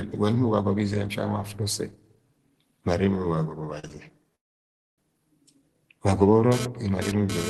emo wa agọbẹ izẹm fiang wa afẹ osẹ? emo arẹ emo wa agọbẹ Ọbazi wa agọbẹ ọrọk? emo are emo ja ọrọk a-a